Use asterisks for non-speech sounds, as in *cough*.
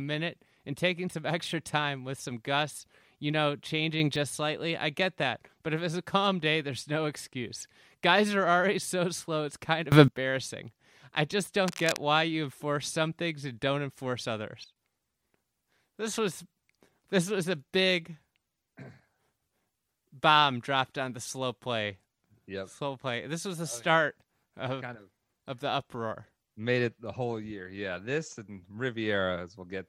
minute and taking some *laughs* extra time with some gusts, you know, changing just slightly. I get that. But if it's a calm day, there's no excuse. Guys are already *laughs* so slow, it's kind of embarrassing. I just don't get why you enforce some things and don't enforce others. This was this was a big bomb dropped on the slow play. Yep. Slow play. This was the start of kind of of the uproar. Made it the whole year. Yeah. This and Riviera as we'll get